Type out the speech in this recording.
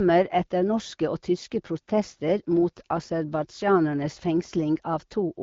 kommer etter norske og tyske protester mot aserbajdsjanernes fengsling av to